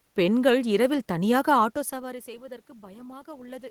பெண்கள் இரவில் தனியாக ஆட்டோ சவாரி செய்வதற்கு பயமாக உள்ளது